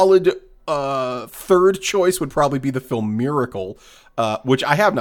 solid uh, third choice would probably be the film Miracle, uh, which I have